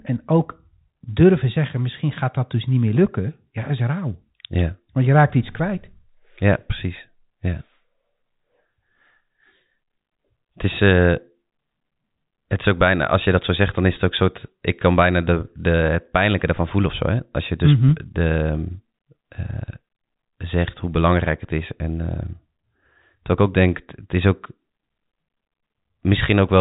en ook durven zeggen, misschien gaat dat dus niet meer lukken. Ja, is rauw. Ja. Want je raakt iets kwijt. Ja, precies. Ja. Het is, eh, het is ook bijna, als je dat zo zegt, dan is het ook soort, ik kan bijna de, de, het pijnlijke ervan voelen of zo. Hè? Als je dus mhm. de, eh, zegt hoe belangrijk het is. En uh, terwijl ik ook denk, het is ook misschien ook